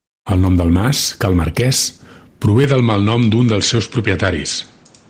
El nom del mas, cal Marquès, prové del malnom d’un dels seus propietaris.